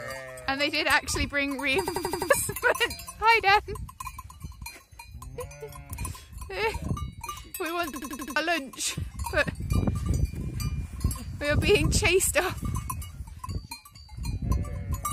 And they did actually bring reinforcements. Hi Dan. we want our lunch, but we are being chased off.